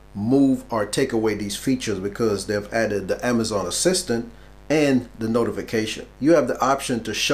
move or take away these features because they've added the Amazon Assistant and the notification. You have the option to shuffle